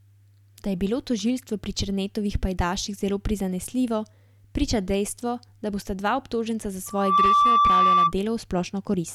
Da je bilo tožilstvo pri Černetovih pajdaših zelo prizanesljivo, priča dejstvo, da bosta dva obtoženca za svoje grehe opravljala delo v splošno korist.